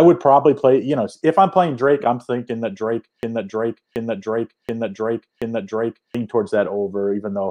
would probably play, you know, if I'm playing Drake, I'm thinking that Drake lean towards that over, even though